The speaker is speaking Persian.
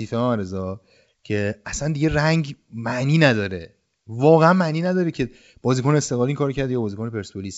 ما که اصلا دیگه رنگ معنی نداره واقعا معنی نداره که بازیکن استقلال این کارو کرده یا بازیکن پرسپولیس